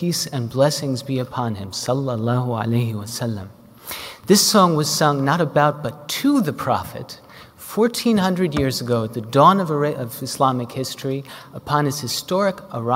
peace and blessings be upon him, sallallahu alayhi wasallam. This song was sung not about but to the Prophet, 1400 years ago, at the dawn of, of Islamic history, upon his historic